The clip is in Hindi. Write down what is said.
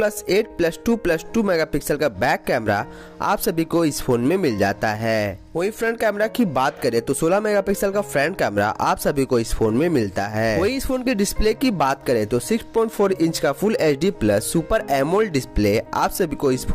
plus eight plus two plus mega megapixel का बैक कैमरा आप सभी को इस फोन में मिल जाता है वही फ्रंट कैमरा की बात करें तो 16 मेगापिक्सल का फ्रंट कैमरा आप सभी को इस फोन में मिलता है वही इस फोन के डिस्प्ले की बात करें तो 6.4 इंच का full H plus super AMOLED display आप सभी को इस